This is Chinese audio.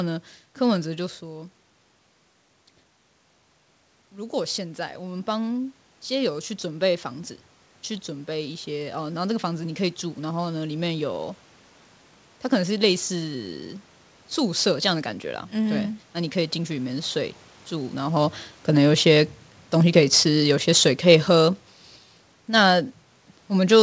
呢，柯文哲就说，如果现在我们帮街友去准备房子，去准备一些哦，然后这个房子你可以住，然后呢，里面有它可能是类似宿舍这样的感觉啦。对，那你可以进去里面睡住，然后可能有些东西可以吃，有些水可以喝。那我们就。